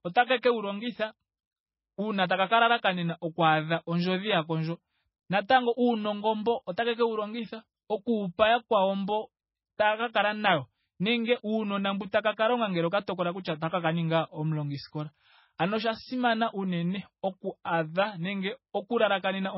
Ota ke kewu longitha uuna taka ka lalakanena okwaadha ondjodhi yako ndjo. natango uunongo mbo otakeku wu longitha okuwu pa yakwawo mbo taaka kala nayo nenge uunona mbu taka ka longa ngele oka tokola kutya otaka ka ninga omulongiskola. Ano osha simana unene okwaadha nenge oku lalakanena